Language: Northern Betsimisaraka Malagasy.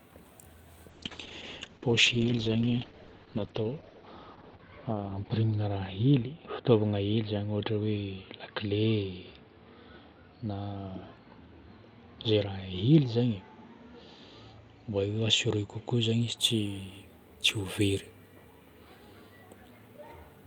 Paosy hely zagny natao hampirimagna raha hely, fitaovagna hely zagny, ohatra hoe lakile, na zay raha hely zagny e. Mba hoe assuré kokoa zagny izy tsy ho very.